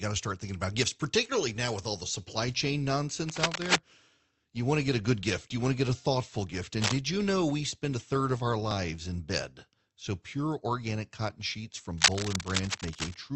got to start thinking about gifts, particularly now with all the supply chain nonsense out there. You want to get a good gift, you want to get a thoughtful gift. And did you know we spend a third of our lives in bed? So, pure organic cotton sheets from Boll and Branch make a